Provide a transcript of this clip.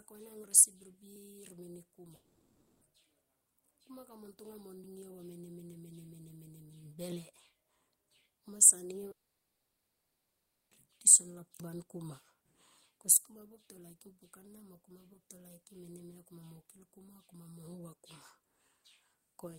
koinango e rosi birbir mene kuna. Kuna kaman ntonga mo ning yo va mene, mene, mene, mene, mene, mene min bele. Kumasa ming yo herek tiso nlap tumban kuma, bikos kuma buop ta kaikim pukana mo kuma buop ta laikim mene, mene kuma mo kil kuma, kuma mo ho v kuma koyu.